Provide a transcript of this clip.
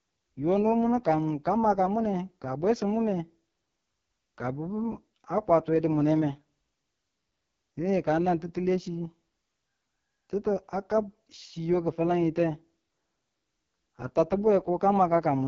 yo nu mune ka mun kan ma ka mune bwesimu me ka bubu a kwata dimweneme dine ka nan titile chi titi a kab chi yo ki fwalenyite a tat buye koka makaka